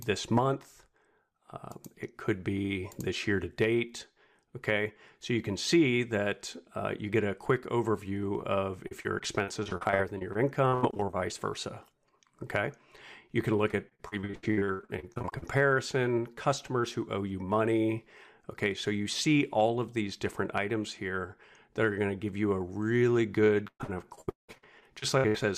this month. Um, it could be this year to date. Okay, so you can see that uh, you get a quick overview of if your expenses are higher than your income or vice versa. Okay, you can look at previous year income comparison, customers who owe you money. Okay, so you see all of these different items here that are going to give you a really good kind of quick, just like it says,